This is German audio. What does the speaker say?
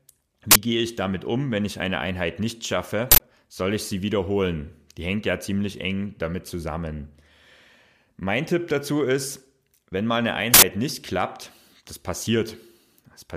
wie gehe ich damit um, wenn ich eine Einheit nicht schaffe? Soll ich sie wiederholen? Die hängt ja ziemlich eng damit zusammen. Mein Tipp dazu ist, wenn mal eine Einheit nicht klappt, das passiert. Das